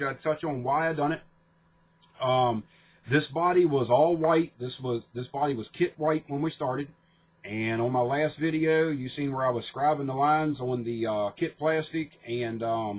you I'd touch on why I done it. Um, this body was all white. This was this body was kit white when we started. And on my last video, you seen where I was scribing the lines on the uh, kit plastic, and um,